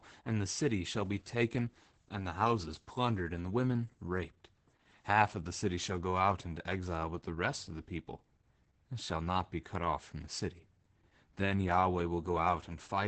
and the city shall be taken and the houses plundered and the women raped. Half of the city shall go out into exile with the rest of the people, and shall not be cut off from the city. Then Yahweh will go out and fight